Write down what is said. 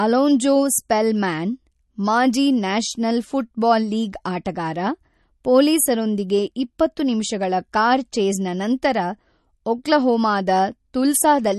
Alonzo Spellman, ಮಾಜಿ national football league ಆಟಗಾರ, ಪೊಲೀಸರೊಂದಿಗೆ ಇಪ್ಪತ್ತು ನಿಮಿಷಗಳ ಕಾರ್ ಚೇಸ್‌ನ ನಂತರ ಒಕ್ಲಹೋಮಾದ ತುಲ್ಸಾದಲ್ಲಿ